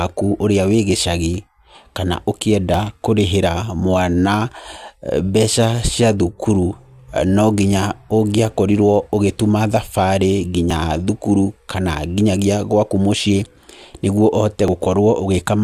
waku ũrĩa wĩ gĩcagi, kana ũkĩenda kũrĩhĩra mwana mbeca cia thukuru, no nginya ũngĩakorirwo ũgĩtuma thabarĩ nginya thukuru, kana nginyagia gwaku mũciĩ, nĩguo ũhote gũkorwo ũgĩka